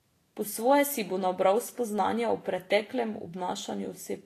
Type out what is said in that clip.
Po svoje si bo nabral spoznanja o preteklem obnašanju oseb.